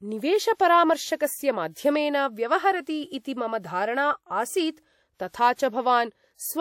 निवेशपरामर्शकस्य माध्यमेन व्यवहरति इति मम धारणा आसीत् तथा च भवान्